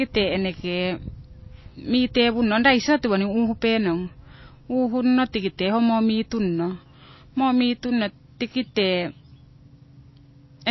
tikite eneke mitewungno, ho ong rais ho tiwoning uuhupenong, uuhunno tikite ong moo mitunno, tikite